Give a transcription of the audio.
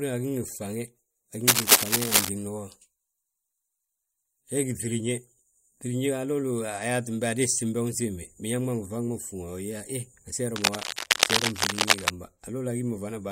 yaa agí ngi bfaŋe, agí ngi bfaŋe a njiŋni wo. He gí ŧiriñe, ŧiriñe haloolo, ayaanti be adiisim be, usiimi, biñaŋ ma ngi ŧag mo fuŋa, unyaa he, seero ma wa, seero ŧiriñi gamba, haloolo agím bo baa